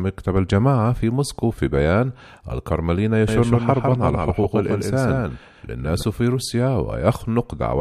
مكتب الجماعة في موسكو في بيان الكرملين يشن حربا على حقوق الإنسان للناس في روسيا ويخنق دعوات